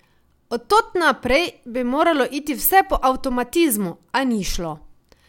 Od tod naprej bi moralo iti vse po avtomatizmu, a ni šlo.